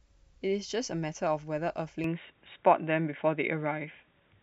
IT is just A matter of whether Earthlings spot them before they arrive